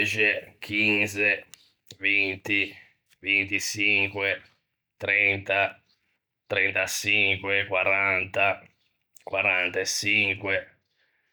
dexe, chinze, vinti, vintiçinque, trenta, trentaçinque, quaranta, quaranteçinque,